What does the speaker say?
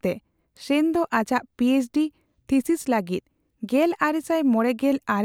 ᱛᱮ, ᱥᱮᱱ ᱫᱚ ᱟᱡᱟᱜ P H D thesis ᱞᱟᱹᱜᱤᱫ ᱜᱮᱞᱟᱨᱮᱥᱟᱭ ᱢᱚᱲᱮᱜᱮᱞ ᱟᱨᱮ